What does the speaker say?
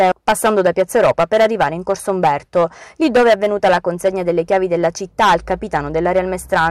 passando da Piazza Europa per arrivare in Corso Umberto, lì dove è avvenuta la consegna delle chiavi della città al capitano della Real Mestranza,